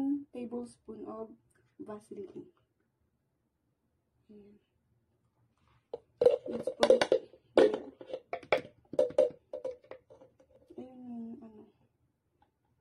tablespoon of Vaseline. Ayan. Let's put it